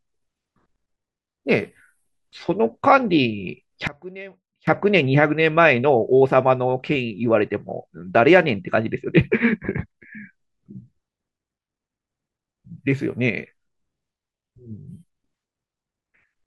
ね、その間に100年、100年、200年前の王様の権威言われても、誰やねんって感じですよね。ですよね。うん